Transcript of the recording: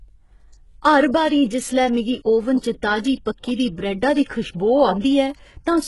हर बारी जिसलै मिगी ओवन च ताजी पक्की दी ब्रैड्डा दी खशबो औंदी ऐ तां